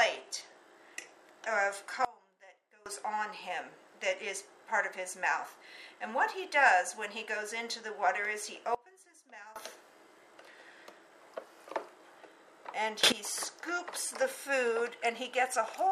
plate of comb that goes on him that is part of his mouth. And what he does when he goes into the water is he opens his mouth and he scoops the food and he gets a whole